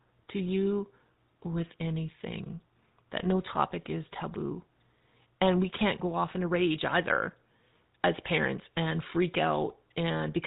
to you with anything, that no topic is taboo. And we can't go off in a rage either as parents and freak out and because